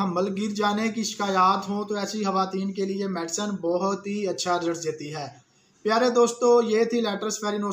हमल गिर जाने की शिकायत हों तो ऐसी खातन के लिए मेडिसन बहुत ही अच्छा रिजल्ट देती है प्यारे दोस्तों ये थी लेटरस फेरिनोसा